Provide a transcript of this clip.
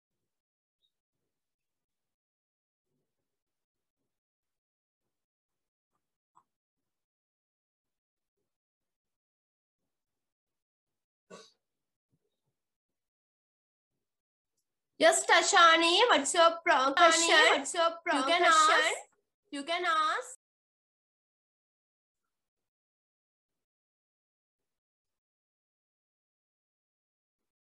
Yes, Tashani, what's your question? You can ask.